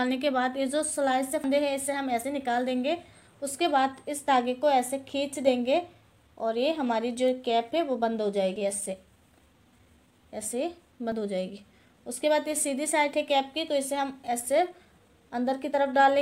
के बाद ये जो सिलाई से फंदे हैं इसे हम ऐसे निकाल देंगे उसके बाद इस धागे को ऐसे खींच देंगे और ये हमारी जो कैप है वो बंद हो जाएगी ऐसे ऐसे बंद हो जाएगी उसके बाद ये सीधी साइड है कैप की तो इसे हम ऐसे अंदर की तरफ डालेंगे